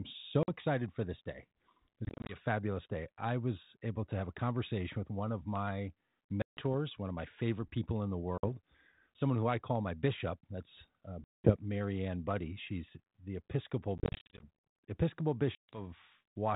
so excited for this day. It's going to be a fabulous day. I was able to have a conversation with one of my mentors, one of my favorite people in the world, someone who I call my bishop. That's uh, Mariann Budde. She's the Episcopal bishop, the Episcopal Bishop of